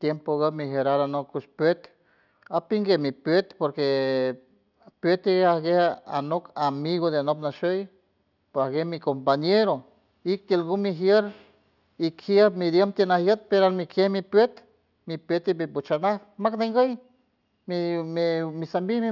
tiempo ga mi gerar anok cush peit apinguie mi piet porque pieti aguera anok amigo de anok nashey pague mi compañero y tield gumi jierd y kier mi diente nayet pero almi kier mi piet mi piet ti bebuchanars mag ningay mi me mi sandina